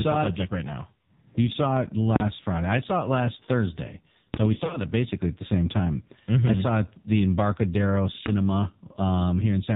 a subject it, right now? You saw it last Friday. I saw it last Thursday. So we saw it basically at the same time. Mm-hmm. I saw the Embarcadero Cinema um, here in San